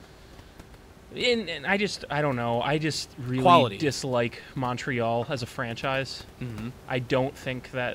And, and, I just I don't know. I just really Quality. dislike Montreal as a franchise. Mm-hmm. I don't think that